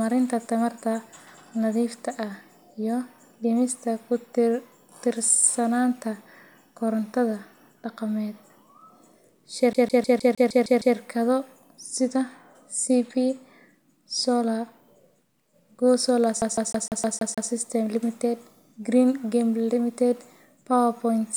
horumarinta tamarta nadiifta ah iyo dhimista ku tiirsanaanta korontada dhaqameed. Shirkado sida CP Solar, Go Solar Systems Ltd, Green Camel Ltd, PowerPoint